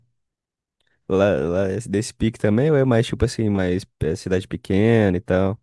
Lá, lá é desse pique também, ou é mais tipo assim, mais é, cidade pequena e tal?